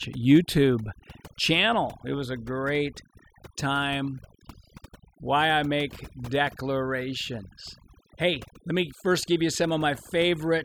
YouTube channel. It was a great time. Why I make declarations. Hey, let me first give you some of my favorite